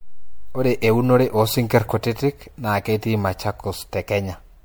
ore eunore oosinkir kutitik naa ketii machakos te kenya